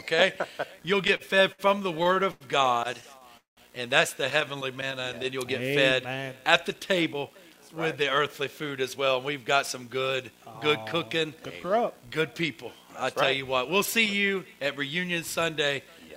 okay? You'll get fed from the Word of God, and that's the heavenly manna, and then you'll get Amen. fed at the table right. with the earthly food as well. And we've got some good, good cooking, good, good people. That's I tell right. you what, we'll see you at Reunion Sunday yes.